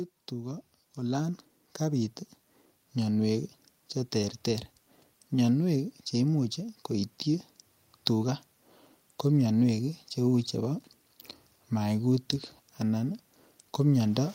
tugaa olon kapit mionwek cheterter. Mionwek cheimuch koityi tugaa ko mionwek cheu chebo maikutik anan ko miondo